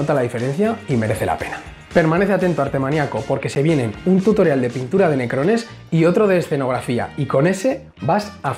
nota la diferencia y merece la pena. Permanece atento artemaniaco porque se vienen un tutorial de pintura de necrones y otro de escenografía y con ese vas a